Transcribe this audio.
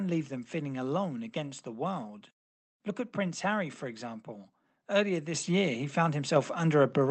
leave them feeling alone against the world. Look at Prince Harry, for example. Earlier this year, he found himself under a